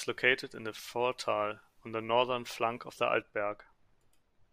located in the "Furttal" on the northern flank of the Altberg.